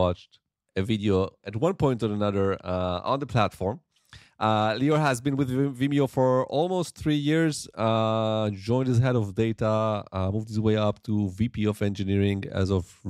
watched a video at one point or another uh, on the platform. Uh, Lior has been with Vimeo for almost three years, uh, joined as head of data, uh, moved his way up to VP of engineering as of